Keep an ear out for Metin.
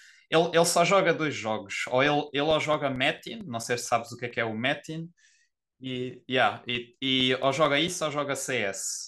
Ele, ele só joga dois jogos. Ou ele, ele ou joga Metin, não sei se sabes o que é que é o Metin, E, yeah, e, e ou joga isso ou joga CS.